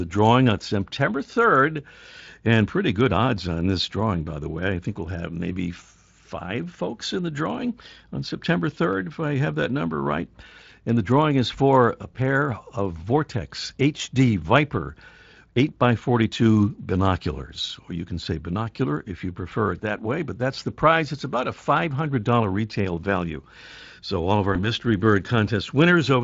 the drawing on September 3rd. And pretty good odds on this drawing, by the way. I think we'll have maybe five folks in the drawing on September 3rd, if I have that number right. And the drawing is for a pair of Vortex HD Viper 8 by 42 binoculars, or you can say binocular if you prefer it that way, but that's the prize. It's about a $500 retail value. So, all of our Mystery Bird Contest winners over